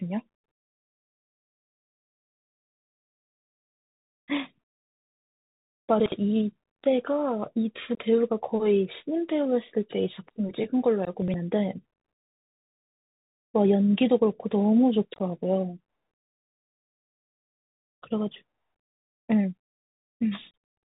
맞아. 이때가 이 두 배우가 거의 신인 배우였을 때 이 작품을 찍은 걸로 알고 있는데 와 연기도 그렇고 너무 좋더라고요. 그래가지고 응. 응.